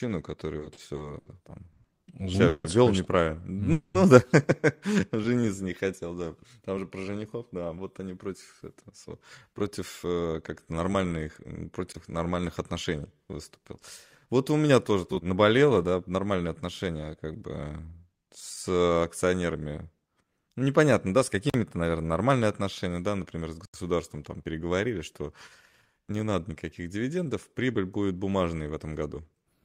который вот все там себя вел неправильно. Mm. Ну да, жениться не хотел, да. Там же про женихов, да, вот они против этого, против э, как нормальных, против нормальных отношений выступил. Вот у меня тоже тут наболело, да, нормальные отношения как бы с акционерами. Ну, непонятно, да, с какими-то, наверное, нормальные отношения, да, например, с государством там переговорили, что не надо никаких дивидендов, прибыль будет бумажной в этом году